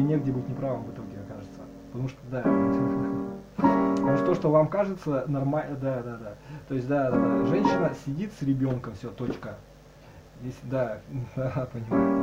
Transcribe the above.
негде быть неправым в итоге окажется. Потому что, да, потому что то, что вам кажется нормально, да, да, да. То есть, да, да, да. женщина сидит с ребенком, все, точка. Если, да, да, понимаю.